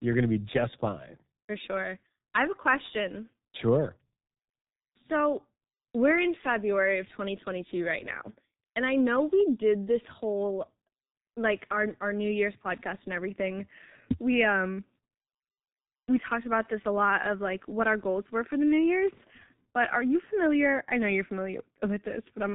you're going to be just fine. For sure. I have a question. Sure. So we're in February of 2022 right now. And I know we did this whole like our our New Year's podcast and everything. We um we talked about this a lot of like what our goals were for the New Year's. But are you familiar? I know you're familiar with this, but I'm going